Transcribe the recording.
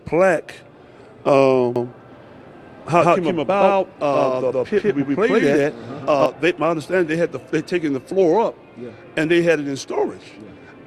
plaque. Um, how it came about, uh, the pit where we played at. Uh-huh. Uh, they, my understanding, they had the, they taken the floor up, yeah. and they had it in storage, yeah.